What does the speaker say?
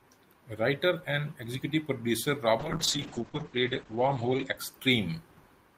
Writer and executive producer Robert C. Cooper played a Wormhole X-Treme!